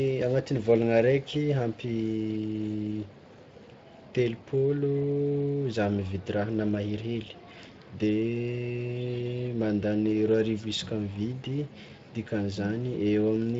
agnatin'ny vôlagna araiky ampy telopolo zah mividy raha na mahery hely de mandany roa arivo isaka mividy dikan'izany eo amin'ny